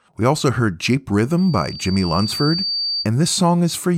We also heard Jeep Rhythm by Jimmie Lunceford, and This Song Is For